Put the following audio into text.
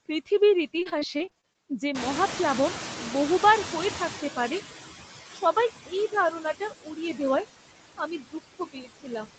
পৃথিবীর ইতিহাসে যে মহাপ্লাবন বহুবার হয়ে থাকতে পারে, সবাই এই ধারণাটা উড়িয়ে দেওয়ায় আমি দুঃখ পেয়েছিলাম।